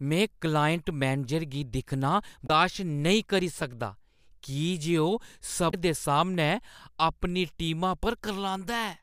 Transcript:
में client manager गी दिक्खना बर्दाश्त नेईं करी सकदा की जे ओह् सभनें दे सामनै अपनी टीमा पर करलांदा ऐ